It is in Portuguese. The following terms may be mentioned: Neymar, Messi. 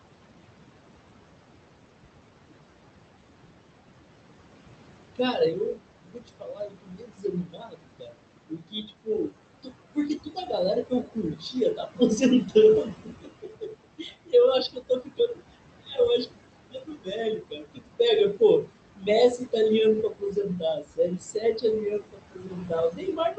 Cara, eu vou te falar, eu tô meio desanimado, cara, porque, tipo, tu- porque toda a galera que eu curtia tá aposentando. E eu acho que eu tô ficando, é, eu acho que eu tô ficando velho, cara, porque tu pega, pô, Messi tá alinhando pra aposentar, cr sete alinhando pra aposentar, o Neymar não vai